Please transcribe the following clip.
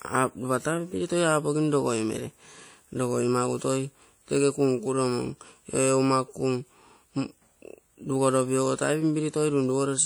lopa taa noikei toi apogim logoimere. logoimagu toi tege kunku romon ee oumaku rugo ropiogo tai pinpiri toi runrugorosi.